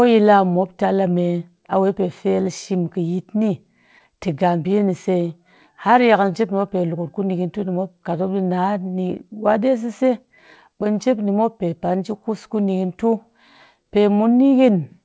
koyi laa mɨ mop tal a me awe pe fel shil ƙɨ yitni te ga ɓiinise har yakal njep ni mop pee lukut ku nighin tu ni mop kat mop ɗii na nighi wa ɗesese ɓɨ njep ni mop pe we nji kus ku nighintu pe mun nighin